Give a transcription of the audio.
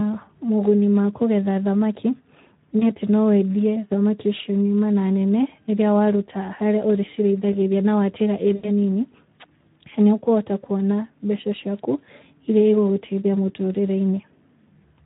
moguni ma kũgetha thamaki nĩ atĩ no wendie thamaki icio ngima na nene ĩrĩa waruta harĩa ũcirĩithagĩria na watiga irĩa nini nĩ ũkũhota kuona mbeca ciaku irĩa igũgũteithia mũtũrĩre-inĩ.